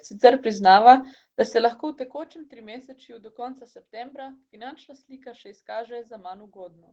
sicer priznava, da se lahko v tekočem trimesečju, do konca septembra, finančna slika še izkaže za manj ugodno.